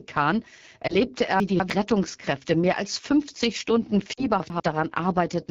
Kirikan erlebte er, wie die Rettungskräfte mehr als 50 Stunden fieberhaft daran arbeiteten,